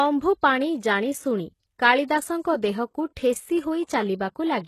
କମ୍ଭୁପାଣି ଜାଣିଶୁଣି, କାଳିଦାସଙ୍କ ଦେହକୁ ଠେସି ହୋଇ ଚାଲିବାକୁ ଲାଗିଲେ